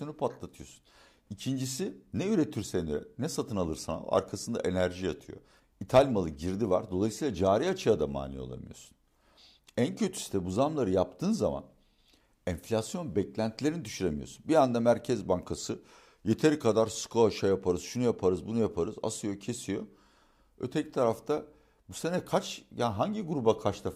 patlatıyorsun. İkincisi ne üretirsen üret, ne satın alırsan arkasında enerji yatıyor. İthal malı girdi var. Dolayısıyla cari açığa da mani olamıyorsun. En kötüsü de bu zamları yaptığın zaman enflasyon beklentilerini düşüremiyorsun. Bir anda Merkez Bankası yeteri kadar sıkı aşağı şey yaparız, şunu yaparız, bunu yaparız, asıyor, kesiyor. Öteki tarafta bu sene kaç, yani hangi gruba kaç